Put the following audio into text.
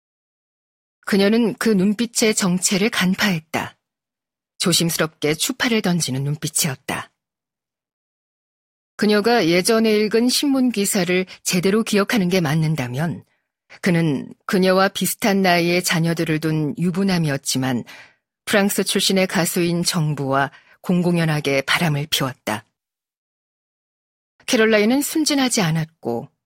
그녀는 그 눈빛의 정체를 간파했다. 조심스럽게 추파를 던지는 눈빛이었다. 그녀가 예전에 읽은 신문 기사를 제대로 기억하는 게 맞는다면 그는 그녀와 비슷한 나이의 자녀들을 둔 유부남이었지만 프랑스 출신의 가수인 정부와 공공연하게 바람을 피웠다. 캐롤라인은 순진하지 않았고